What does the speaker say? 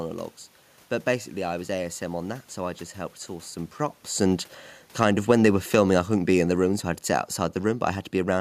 monologues, but basically I was ASM on that, so I just helped source some props and kind of when they were filming, I couldn't be in the room, so I had to sit outside the room, but I had to be around